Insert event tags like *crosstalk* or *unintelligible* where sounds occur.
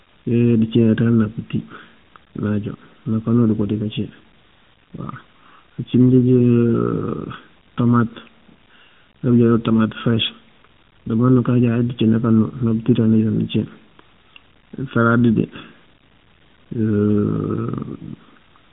*unintelligible* *hesitation* ecínaţan pëtí náajo naká kanú okoo díka cí. Uncí mënjeej *hesitation* tomat, baloŋ já bujá bul tomat feres, dëmënţ waŋ ajároon muncína kanú pëtí danjároon mucí. Salad dí *hesitation*